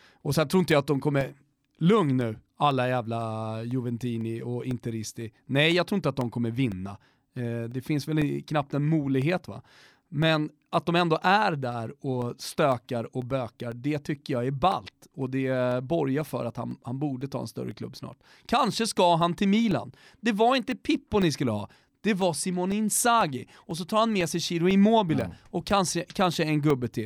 Och sen tror inte jag att de kommer, lugn nu, alla jävla Juventini och Interisti. Nej, jag tror inte att de kommer vinna. Eh, det finns väl knappt en molighet, va. Men att de ändå är där och stökar och bökar, det tycker jag är balt Och det borgar för att han, han borde ta en större klubb snart. Kanske ska han till Milan. Det var inte Pippo ni skulle ha det var Simone Inzaghi. Och så tar han med sig Chiro Immobile mm. och kanske, kanske en gubbe till.